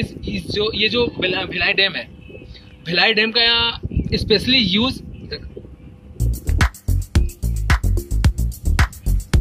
हाँ, जो ये जो भिलाई डैम है भिलाई डैम का स्पेशली यूज़